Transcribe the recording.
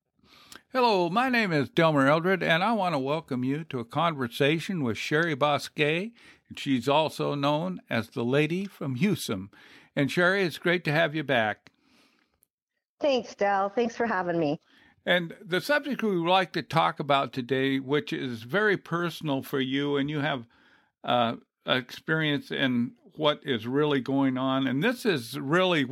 Hello, my name is Delmer Eldred, and I want to welcome you to a conversation with Sheri Bosquet. She's also known as the lady from Husum. And Sheri, it's great to have you back. Thanks, Del. Thanks for having me. And the subject we would like to talk about today, which is very personal for you, and you have uh, experience in what is really going on. And this is really